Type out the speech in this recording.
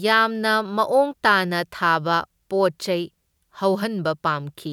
ꯌꯥꯝꯅ ꯃꯑꯣꯡ ꯇꯥꯅ ꯊꯥꯕ ꯄꯣꯠ ꯆꯩ ꯍꯧꯍꯟꯕ ꯄꯥꯝꯈꯤ꯫